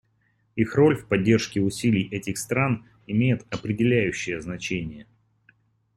Их роль в поддержке усилий этих стран имеет определяющее значение.